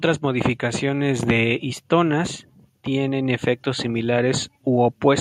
Otras modificaciones de histonas tienen efectos similares u opuestos